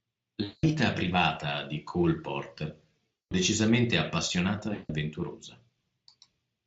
La vita privata di Cole Porter fu decisamente appassionata avventurosa.